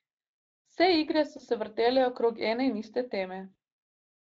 Vse igre so se vrtele okrog ene in iste teme.